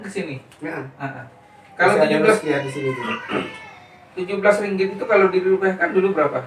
ke sini. Ya. Uh -huh. Kalau tujuh belas ya di sini juga. Tujuh belas ringgit itu kalau dirupiahkan dulu berapa?